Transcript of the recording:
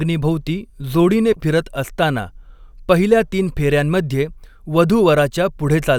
अग्नीभोवती जोडीने फिरत असताना, पहिल्या तीन फेऱ्यांमध्ये वधू वराच्या पुढे